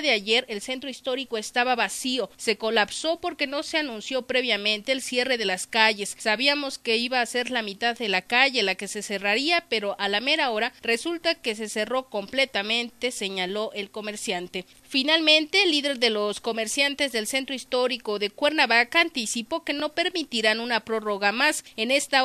de ayer el centro histórico estaba vacío, se colapsó porque no se anunció previamente el cierre de las calles. Sabíamos que iba a ser la mitad de la calle la que se cerraría, pero a la mera hora resulta que se cerró completamente, señaló el comerciante. Finalmente, el líder de los comerciantes del centro histórico de Cuernavaca anticipó que no permitirán una prórroga más en esta